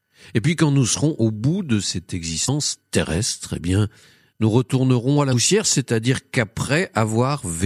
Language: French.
Et puis quand nous serons au bout de cette existence terrestre, eh bien, nous retournerons à la poussière, c'est-à-dire qu'après avoir